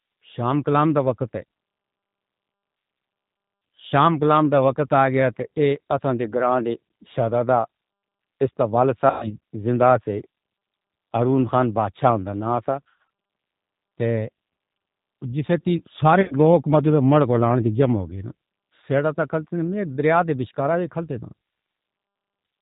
شام کے وقت۔ شام کے وقت آ گیا تو آسُودہ گاہکی شردھا کا استعمال سبھی زندہ سے۔ ارون جھا کا نام تھا تے۔ جسے سارے لوگ مدہوش جم ہو گئے۔ سیدھا قالین میں دریا دل بیچ کر بکھیر دو۔